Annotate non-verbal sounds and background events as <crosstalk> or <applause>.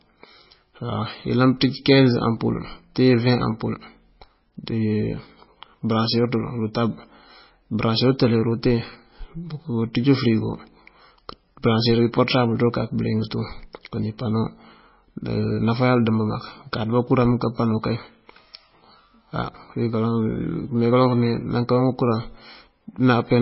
waw ayëlan kanţíj kenz ampul unk tee veeŋ ampul tee bëraŋësir ţël utab, bërasërir utele tee unţíj ufërigo bësarësir uporëtabël bëţ kak bëliyëng tú kon ipano <hesitation> naf yul dembë mak. Mëmkaţ bá kuraŋ amëmká kapano kay <hesitation> kemee kaloŋ këmee nankawunk kuran